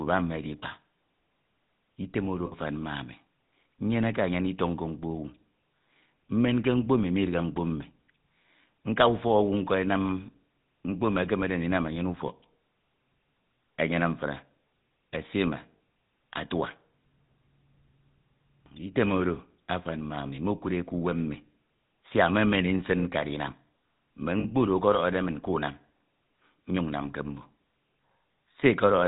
baba mmi edikpa. Item oro afan ma ami. Nyeneke ayam itọñ ke mkpo owu, mmenke mkpo emi midighe mkpo mmi, nkaha ufok nkanam mkpo eme ekėmede ndinọ enyene ufọk enyene mfina, eseme, atua. Item oro afan ma ami, mmekude kuwem mmi siɛk mmemen e nsin ke adinam mme mkpo oro ọkọdọhọde min kunam, nnyin nnamke mmo. Se ekeclọhode